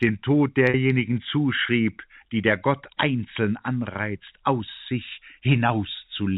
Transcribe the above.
den Tod derjenigen zuschrieb, die der Gott einzeln anreizt, aus sich hinaus zu